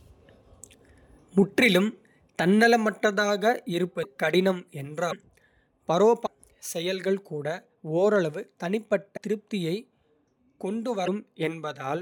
முற்றிலும் தன்னலமற்றதாக இருப்பது கடினம் என்றாலும், பரோபகார செயல்கள் கூட ஓரளவு தனிப்பட்ட திருப்தியைக் கொண்டு வரக்கூடும் என்பதால்.